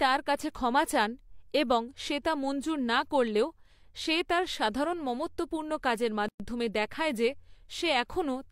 তার কাছে ক্ষমা চান, এবং সে তা মঞ্জুর না করলেও সে তার সাধারণ মমত্বপূূর্ণ কাজের মাধ্যমে দেখায় যে সে এখনও